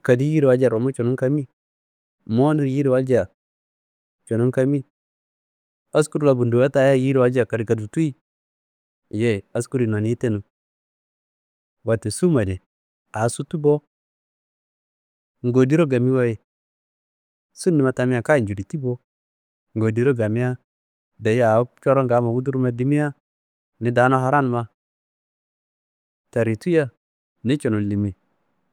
kadi yiyirowalcia rumu kamiyi, mowon yiyiro walcia cunum kami, eskur la bunduwa taya yiyiro walcia kadukadutuwuyi, yeyi eskuriyi noniyi tenu. Wette summadi a suttu bo, ngoyidiro gamiwaye sunnumma tamia kayi njuduttiyi bo. Ngoyidiro gamia deyi awo coron gama wudurnumma dimia ni danum haranumma teritiyia ni cunum limi.